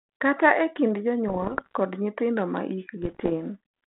Kata e kind jonyuol kod nyithindo ma hikgi tin.